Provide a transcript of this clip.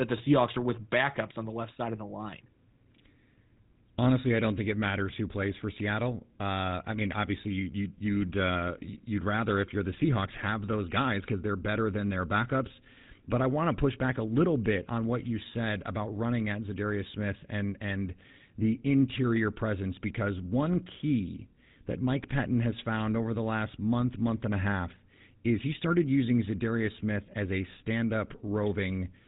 that the Seahawks are with backups on the left side of the line? Honestly, I don't think it matters who plays for Seattle. Uh, I mean, obviously, you, would you'd, uh, you'd rather if you're the Seahawks have those guys because they're better than their backups. But I want to push back a little bit on what you said about running at Zadarius Smith and and the interior presence because one key that Mike Pettine has found over the last month, month and a half is he started using Zadarius Smith as a stand-up roving,